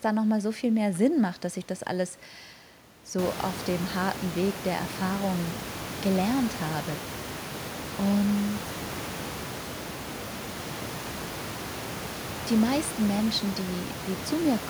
dann nochmal so viel mehr Sinn macht, dass ich das alles so auf dem harten Weg der Erfahrung gelernt habe. Und die meisten Menschen, die, die zu mir